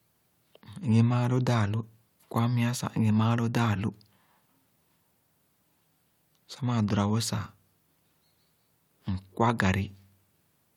M-igi maalo daa-lu. Sor maa dora wõ sah, mkwa garri,